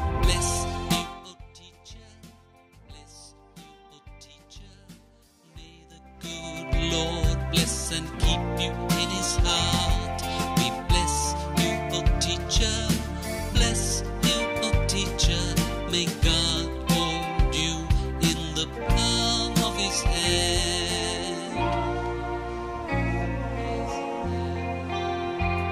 Bless you, oh teacher. Bless hold you in the palm of his hand.